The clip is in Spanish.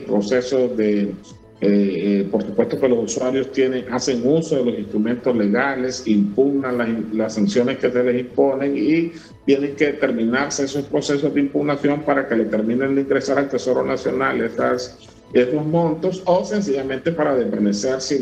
proceso de eh, eh, por supuesto que los usuarios tienen, hacen uso de los instrumentos legales, impugnan las, sanciones que se les imponen y tienen que terminarse esos procesos de impugnación para que le terminen de ingresar al Tesoro Nacional esos montos o sencillamente para desvanecer si